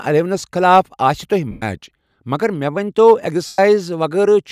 اَلیوَنَس خلاف آسہِ تۄہہِ میچ مگر مےٚ ؤنۍ تو ایکزَرسایز وغیرہ